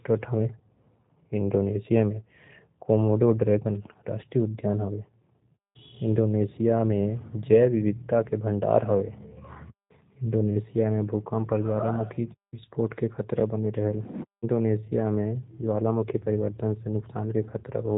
बड़ा धर्म है। इंडोनेशिया की आधिकारिक भाषा इंडोनेशियाई है। यह मलय भाषा की एक मानक प्रयुक्ति है। इंडोनेशिया में तरह सो से ज़्यादा जातीय समूह हैं। इंडोनेशिया में टिन सोना और तेल जैसे प्राकृतिक संसाधन हैं। इंडोनेशिया की संस्कृति दुनिया की सबसे विविध संस्कृतियों में से एक है। इंडोनेशिया की आधिकारिक मुद्रा रुपिया है। इंडोनेशिया के पड़ोसी देश ये हैं पापुआ न्यू गिनी पूर्वी